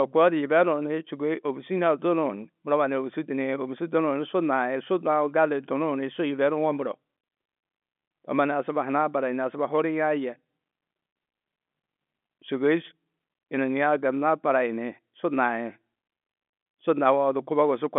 koo di yibenuũ ni sûgoi ôbusu hunã dunuũ muro mannu ôbusu duniĩ, ôbusu dunuũ ni su naĩ, su nawo gali di tunuũ ni su yîbenuwo muro. To mannu asuba hunã barayini asuba huriã yê, šûgoi yininiã gunna barayini su nai su nauwo odu kubogo su